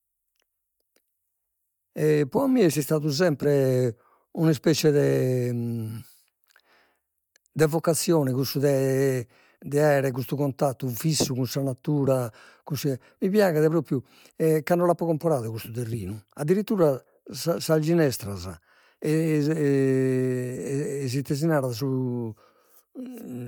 pro a mie est istadu sempre un'ispecie de de vocazione, cussu de de aere custu contattu fissu cun sa natura, cun mi piaghet propriu e cando l'apo comporadu custu terrinu addittura sa- sas ginestras ei s'ite si narat, su